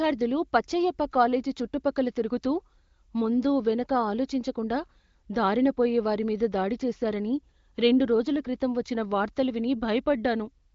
విద్యార్థులు పచ్చయ్యప్ప కాలేజీ చుట్టుపక్కల తిరుగుతూ, ముందు వెనక ఆలోచించకుండా దారినపోయే వారి మీద దాడి చేసారని రెండు రోజుల క్రితం వచ్చిన వార్తలు విని భయపడ్డాను.